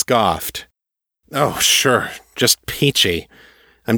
scoffed. Oh, sure, just peachy. I'm